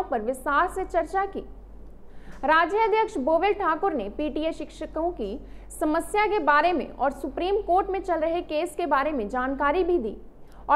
पर विस्तार से चर्चा की राज्य अध्यक्ष बोवेल ठाकुर ने पीटीए शिक्षकों की समस्या के बारे में और सुप्रीम कोर्ट में चल रहे केस के बारे में जानकारी भी दी और